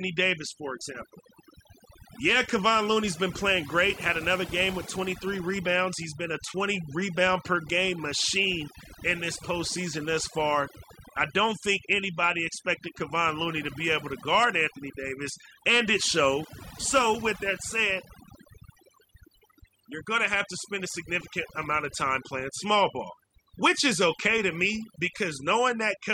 Davis, for example, yeah, Kevon Looney's been playing great. Had another game with 23 rebounds. He's been a 20 rebound per game machine in this postseason thus far. I don't think anybody expected Kevon Looney to be able to guard Anthony Davis, and it showed. So, with that said, you're going to have to spend a significant amount of time playing small ball which is okay to me because knowing that